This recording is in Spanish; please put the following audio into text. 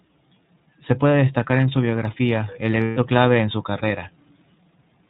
Se puede destacar en su biografía, el evento clave en su carrera.